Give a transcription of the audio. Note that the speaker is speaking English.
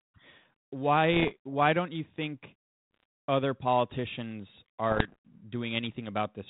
Why, why don't you think other politicians are doing anything about this